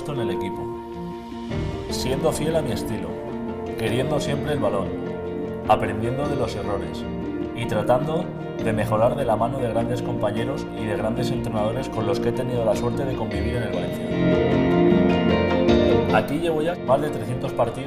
en el equipo, siendo fiel a mi estilo, queriendo siempre el balón, aprendiendo de los errores y tratando de mejorar de la mano de grandes compañeros y de grandes entrenadores con los que he tenido la suerte de convivir en el Valencia. Aquí llevo ya más de 300 partidos